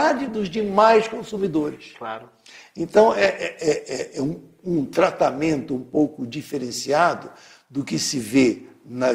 dos demais consumidores. Claro. Então, é, é, é, é um, um, tratamento um pouco diferenciado do que se vê na